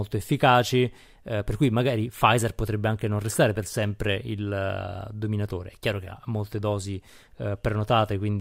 molto efficaci, eh, per cui magari Pfizer potrebbe anche non restare per sempre il uh, dominatore, è chiaro che ha molte dosi eh, prenotate, quindi